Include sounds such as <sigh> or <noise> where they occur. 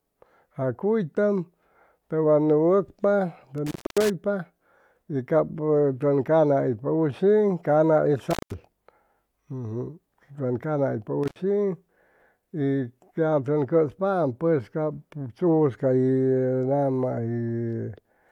Ca cuytʉm tʉwan wʉcpa tʉn wʉgʉypa y cap tʉn cana hʉypa ushiiŋ cana es <hesitation> tʉwan cana hʉypa ushiiŋ y ya tʉn cʉspaam pues cap chujus cay nana hʉy